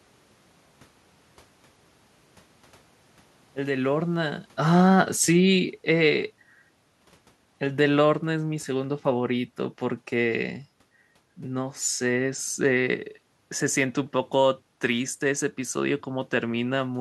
El de Lorna. Ah, sí, eh, el de Lorna es mi segundo favorito porque No sé, se, se siente un poco triste ese episodio, como termina